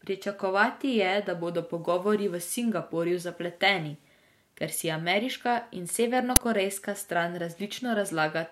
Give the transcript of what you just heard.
Pričakovati je, da bodo pogovori v Singapurju zapleteni, ker si ameriška in severnokorejska stran različno razlagata